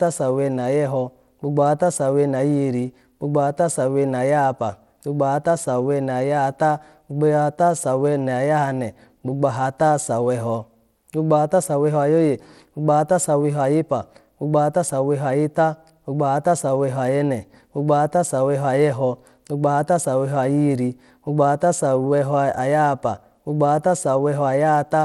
sawene ayeho, gbogbo ahata sawene ayihiri, gbogbo ahata sawene ayahapa, gbogbo ahata sawene ayahata, gbogbo ahata sawene ayahane, gbogbo ahata saweho, gbogbo ahata saweho ayoye, gbogbo ahata saweho ayepa, gbogbo ahata saweho ayeta, gbogbo ahata saweho ayene, gbogbo ahata saweho ayeho, gbogbo ahata saweho ayihiri, gbogbo ahata saweho ayahapa, gbogbo ahata saweho ayahata,